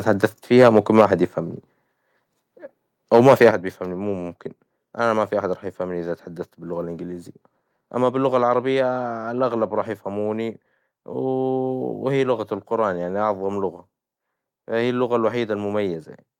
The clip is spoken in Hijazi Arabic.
تحدثت فيها ممكن ما أحد يفهمني، أو ما في أحد بيفهمني مو ممكن أنا ما في أحد راح يفهمني إذا اتحدثت باللغة الإنجليزية، أما باللغة العربية الأغلب راح يفهموني وهي لغة القرآن يعني أعظم لغة، هاي اللغة الوحيدة المميزة،